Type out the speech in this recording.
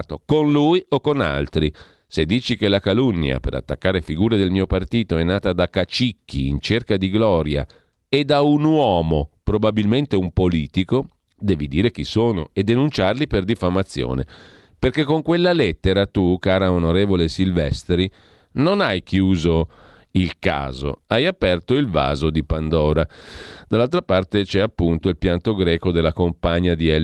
con lui o con altri. Se dici che la calunnia per attaccare figure del mio partito è nata da cacicchi in cerca di gloria e da un uomo, probabilmente un politico, devi dire chi sono e denunciarli per diffamazione. Perché con quella lettera tu, cara onorevole Silvestri, non hai chiuso il caso, hai aperto il vaso di Pandora. Dall'altra parte c'è appunto il pianto greco della compagna di Ellie